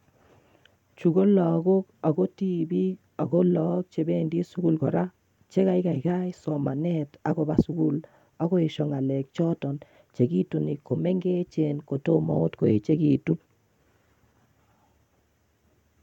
Chukologook ako tibiik, ako loog chebendi sugul kora, chekaikai koba sukul ako yesyo ngalechoton che kituni komengechen kotomo koechekitun